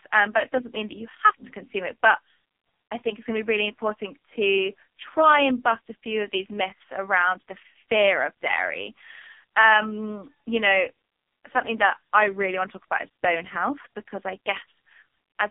um, but it doesn't mean that you have to consume it. But I think it's going to be really important to try and bust a few of these myths around the fear of dairy. Um, you know, something that I really want to talk about is bone health because I guess as